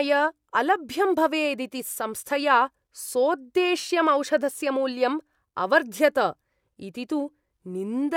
अलभ्यं भवेदिति संस्थया सोद्देश्यम् औषधस्य मूल्यम् अवर्ध्यत इति तु